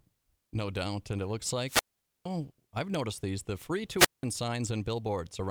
No doubt. And it looks like, know, I've noticed these the free tuition signs and billboards